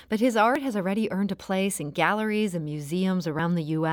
but his art has already earned a place in galleries and museums around the